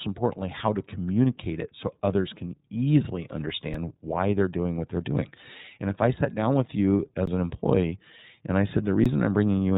importantly, how to communicate it so others can easily understand why they're doing what they're doing. And if I sat down with you as an employee and I said, The reason I'm bringing you